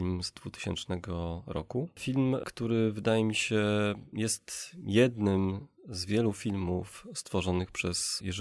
film z 2000 roku. Film, który wydaje mi się jest jednym z wielu filmów stworzonych przez Jerzego